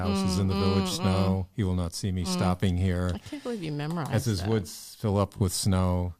house mm, is in the mm, village mm. snow. He will not see me mm. stopping here. I can't believe you memorized. As his that. woods fill up with snow,